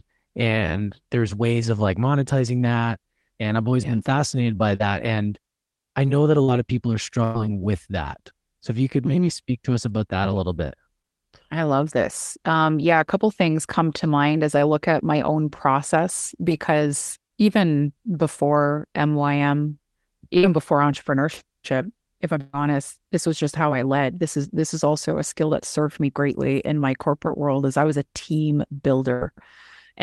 and there's ways of like monetizing that. And I've always been fascinated by that. And I know that a lot of people are struggling with that. So if you could maybe mm-hmm. speak to us about that a little bit. I love this. Um, yeah, a couple things come to mind as I look at my own process because even before MYM, even before entrepreneurship, if I'm being honest, this was just how I led. This is this is also a skill that served me greatly in my corporate world as I was a team builder